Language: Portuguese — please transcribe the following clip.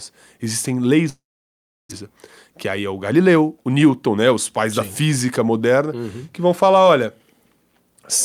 Existem leis natureza, que aí é o Galileu, o Newton, né, os pais Sim. da física moderna, uhum. que vão falar, olha,